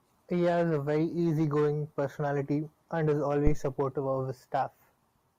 He has a very easy going personality, and is always supportive of his staff.